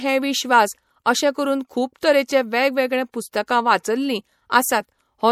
है विस्वास अशे करून खूब तरेचे वेगवेगळे पुस्तकां वाचल्लीं आसात हो